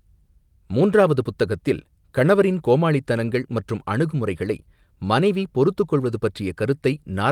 மூன்றாவது புத்தகத்தில், கணவரின் கோமாளித்தனங்கள் மற்றும் அணுகுமுறைகளை மனைவி பொறுத்துக் கொள்வது பற்றிய கருத்தை